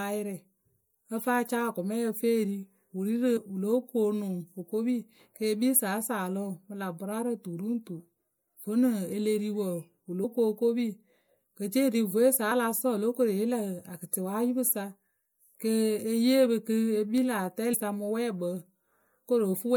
ayɩrɩ,ǝ fǝ a caa akʊme ǝ fǝ e ri. Wǝ ri rǝ ǝ lóo koonu okopi, ke kpii saasaalʊ mɨ lâ bʊraarǝ tu ri ŋ tu Ʋonuŋ e le ri wǝǝ, wǝ lóo ku okopi, wǝ ke ce wǝ ri vweyǝ sa wǝ́ a la sɔɔ o lóo koru e yee lä kɩtiwayupq sa kɨ e yee pǝ kɨ ekpii lâ atɛɛlɩyǝ sa mɨ wǝpwɛɛkpǝ. Oló koru o fuu